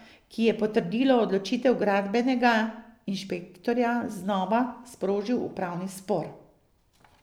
ki je potrdilo odločitev gradbenega inšpektorja, znova sprožil upravni spor.